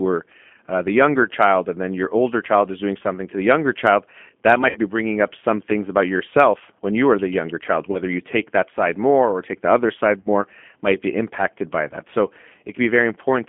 were uh, the younger child, and then your older child is doing something to the younger child. That might be bringing up some things about yourself when you were the younger child. Whether you take that side more or take the other side more might be impacted by that. So it can be very important